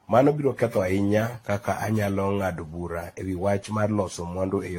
Mano biro ketho ahinya kaka anyalo ng�ado bura e wi wach mar loso mwandu e